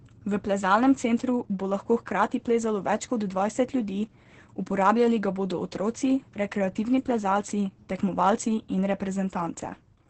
V plezalnem centru bo lahko hkrati plezalo več kot dvajset ljudi, uporabljali ga bodo otroci, rekreativni plezalci, tekmovalci in reprezentance.